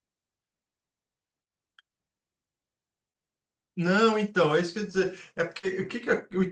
Não, então, é isso que eu ia dizer. É porque o que que é- o